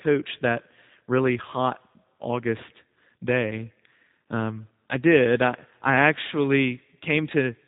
coach that really hot August day. Um, I did. I, I actually came to